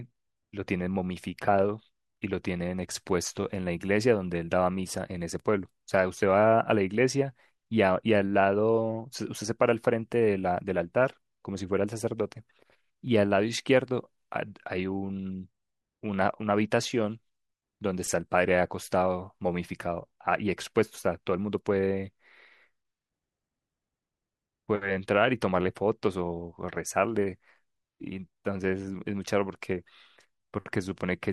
lo tienen momificado y lo tienen expuesto en la iglesia donde él daba misa en ese pueblo. O sea, usted va a la iglesia y, a- y al lado, se- usted se para al frente de la, del altar, como si fuera el sacerdote, y al lado izquierdo ha- hay un, una, una habitación donde está el padre acostado, momificado ah, y expuesto. O sea, todo el mundo puede, puede entrar y tomarle fotos o, o rezarle. Y entonces es muy charro porque porque supone que